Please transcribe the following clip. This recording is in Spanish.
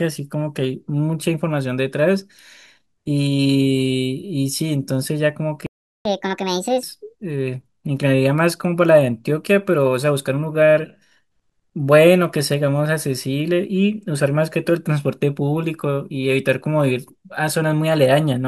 sí como que hay mucha información detrás. Y, y sí, entonces ya como que con lo que me dices, eh, me inclinaría más como por la de Antioquia, pero o sea, buscar un lugar bueno, que seamos accesibles y usar más que todo el transporte público y evitar como ir a zonas muy aledañas, ¿no?